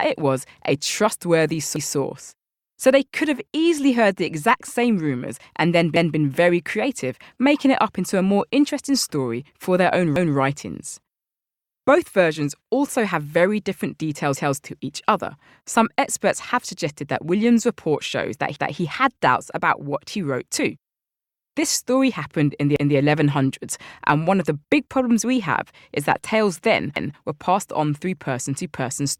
that it was a trustworthy source. So they could have easily heard the exact same rumours and then been very creative, making it up into a more interesting story for their own writings. Both versions also have very different details to each other. Some experts have suggested that Williams' report shows that he had doubts about what he wrote too, this story happened in the 1100s, and one of the big problems we have is that tales then were passed on through person to person